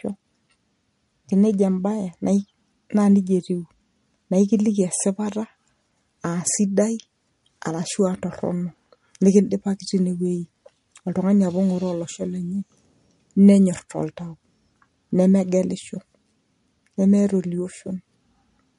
enejo embaye naa nijia etiu naikiliki esipata asidai arashua torronok nikindipaki tine wueji oltung'ani apa ong'oroo olosho lenye nenyorr toltau nemegelisho nemeeta olioshon